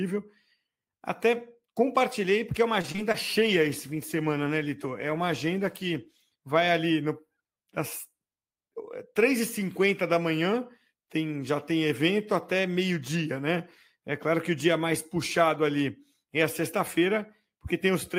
nível. Até compartilhei, porque é uma agenda cheia esse fim de semana, né, Lito? É uma agenda que vai ali no, às 3h50 da manhã, tem, já tem evento até meio-dia, né? É claro que o dia mais puxado ali é a sexta-feira, porque tem os